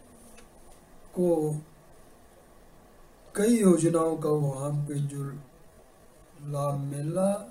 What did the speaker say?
को कई योजनाओं का वहाँ पे जो लाभ मिला